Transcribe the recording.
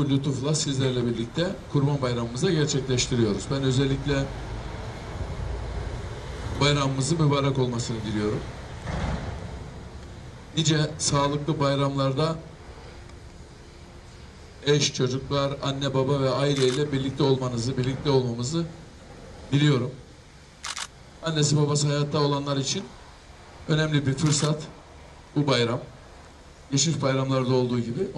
bu lütufla sizlerle birlikte Kurban Bayramımızı gerçekleştiriyoruz. Ben özellikle bayramımızın mübarek olmasını diliyorum. Nice sağlıklı bayramlarda eş, çocuklar, anne, baba ve aileyle birlikte olmanızı, birlikte olmamızı biliyorum. Annesi babası hayatta olanlar için önemli bir fırsat bu bayram. Yeşil bayramlarda olduğu gibi